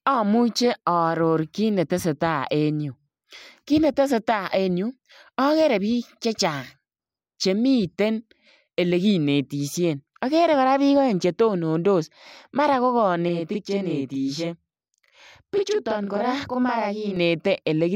Amuchei aaoror kiit ne tesetai en Yuu kit ne tesetai en Yuu agere biik che chaang chemiten ele kinetisien agere kora biik aeng che tonondos mara ko kanetiik che netishe bichutoon kora ko mara kinete ole